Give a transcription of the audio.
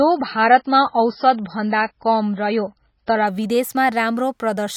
भारतमा औसतभन्दा कम रह्यो तर विदेशमा राम्रो प्रदर्शन